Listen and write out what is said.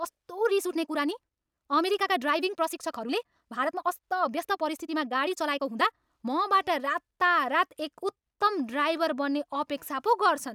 कस्तो रिसउठ्ने कुरा नि, अमेरिकाका ड्राइभिङ प्रशिक्षकहरूले भारतमा अस्तव्यस्त परिस्थितिमा गाडी चलाएको हुँदा मबाट रातारात एक उत्तम ड्राइभर बन्ने अपेक्षा पो गर्छन्।